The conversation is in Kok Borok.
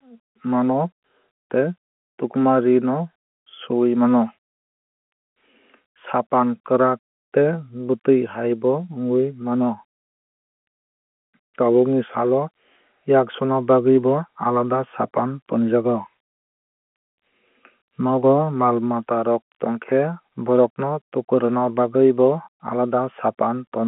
mano tei tukuma ree no suwui mano. Spapn kwrak tei bwtwui hai bo wngwui mano. Tabukni sal o yak suna bagwui bo alada sapan tonijago. Nogo mal mata rok tonkhe bohrok tukurwna bagwui bo alada sapan